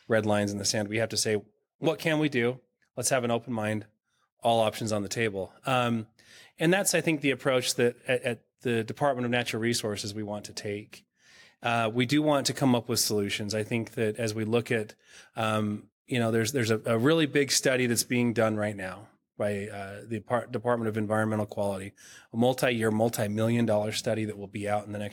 red lines in the sand. We have to say, what can we do? Let's have an open mind, all options on the table. Um, and that's, I think, the approach that at, at, the Department of Natural Resources we want to take. Uh, we do want to come up with solutions. I think that as we look at, um, you know, there's there's a, a really big study that's being done right now by uh, the Department of Environmental Quality, a multi year, multi million dollar study that will be out in the next